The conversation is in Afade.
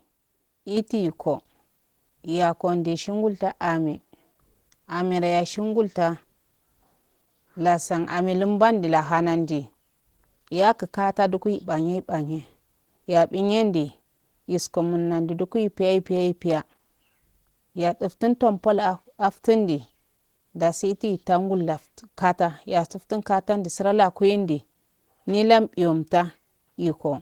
if ko yakongi shingulto ame amedu yashingul ta lasan ame lamband laha handi yakukate kuku panhe panbe yabinhandi iskomundu dukudu ipiya ipiya ya difton tampol aftindi dasi iti tangu lafkata ytiftin kata sura laku yendi nilam biyonata iko